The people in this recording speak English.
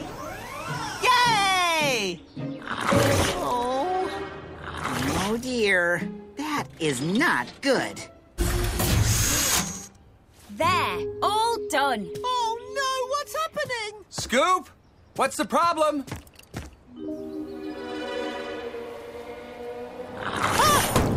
Yay! Oh. oh dear, that is not good. There, all done. Oh no, what's happening? Scoop, what's the problem?